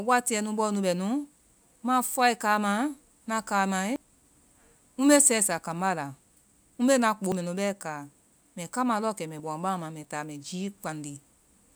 watiɛ nu bɔ nu bɛ nu, ma fuuae kaama, na kaamae, me sɛsa kambá la, me na kpo mɛ nu bɛ kaa. Mbɛ kaama lɔkɛ mɛ bɔaŋ baŋma, mɛ taa mɛ jii kpaŋdi